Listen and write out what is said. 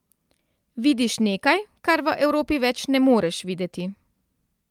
Vidiš nekaj, kar v Evropi več ne moreš videti.